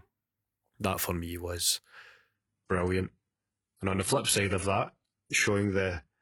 that for me was brilliant. And on the flip side of that, showing the